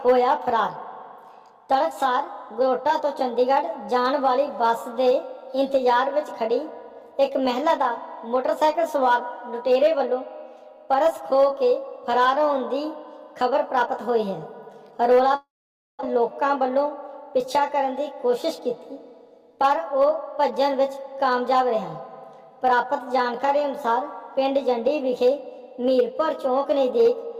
ਹੋਇਆ ਫਰਾਰ ਤੜਕਸਾਰ ਗੋਟਾ ਤੋਂ ਚੰਡੀਗੜ੍ਹ ਜਾਣ ਵਾਲੀ ਬੱਸ ਦੇ ਇੰਤਜ਼ਾਰ ਵਿੱਚ ਖੜੀ ਇੱਕ ਮਹਿਲਾ ਦਾ ਮੋਟਰਸਾਈਕਲ ਸਵਾਰ ਲੁਟੇਰੇ ਵੱਲੋਂ ਪਰਸ ਖੋ ਕੇ ਫਰਾਰ ਹੋਣ ਦੀ ਖਬਰ ਪ੍ਰਾਪਤ ਹੋਈ ਹੈ ਰੋਲਾ ਲੋਕਾਂ ਵੱਲੋਂ ਪਿੱਛਾ ਕਰਨ ਦੀ ਕੋਸ਼ਿਸ਼ ਕੀਤੀ ਪਰ ਉਹ ਭੱਜਣ ਵਿੱਚ ਕਾਮਯਾਬ ਰਿਹਾ ਪ੍ਰਾਪਤ ਜਾਣਕਾਰੀ ਅਨੁਸਾਰ ਪਿੰਡ ਜੰਡੀ ਵਿਖੇ ਮੀਰਪੁਰ ਚੌਂਕ ਨੇੜੇ